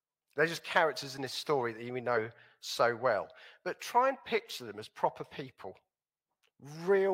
They're just characters in this story that we know so well. But try and picture them as proper people, real